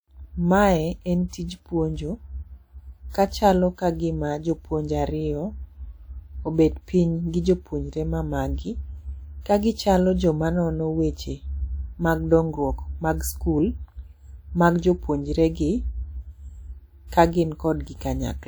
Mae en tij puonjo ka chalo kagima jopuonje ariyo, obet piny gi jopunjre ma magi. Kagichalo joma nono weche mag dongruok mag skul mag jopupnjre gi ka gin kodgi kanyakla.